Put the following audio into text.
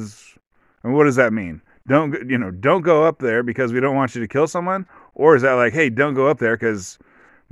And what does that mean? Don't you know? Don't go up there because we don't want you to kill someone, or is that like, "Hey, don't go up there because